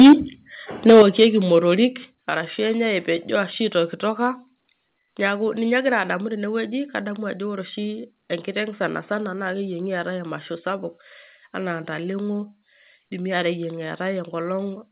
neokieki imotorik, arashu enyai epejo ashu enyai eitokitoka , neaku ninye agira adamu teinewueji. Kadaamu ajo ore enkiteng' oshi sanisana naa keyieng'i eatai emasho sapuk, anaa intaleng'o , eidimi ateyieng' eatai enkolong'